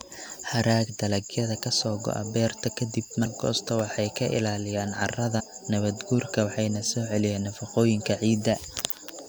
Hadhaaga dalagyada ka soo go'a beerta ka dib goosto waxay ka ilaalinayaan carrada nabaadguurka waxayna soo celiyaan nafaqooyinka ciidda.